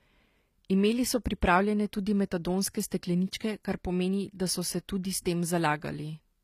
Imeli so pripravljene tudi metadonske stekleničke, kar pomeni, da so se tudi s tem zalagali.